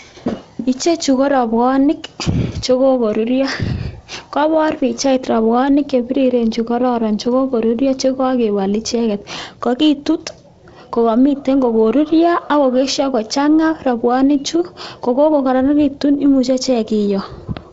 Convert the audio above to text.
Ichechu ko robwonik chekokoruryo, kobor pichait robwonik chebiriren chekororon chokoruryo chekokebol icheket, kokitut ko komiten ko koruryo ak kesho kochang'a robwonichu ko kokokoronekitu imuche ichek kiyoo.